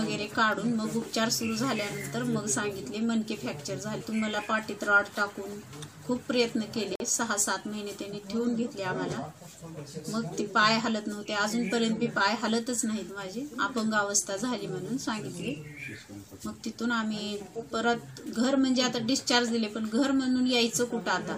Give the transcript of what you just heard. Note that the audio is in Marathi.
वगैरे काढून मग उपचार सुरू झाल्यानंतर मग सांगितले मनके फ्रॅक्चर झाले तुम्हाला पाठीत रॉड टाकून खूप प्रयत्न केले सहा सात महिने त्यांनी ठेवून घेतले आम्हाला मग ते पाय हलत नव्हते अजूनपर्यंत मी पाय हलतच नाहीत माझे अपंग अवस्था झाली म्हणून सांगितली मग तिथून आम्ही परत घर म्हणजे आता डिस्चार्ज दिले पण घर म्हणून यायचं कुठं आता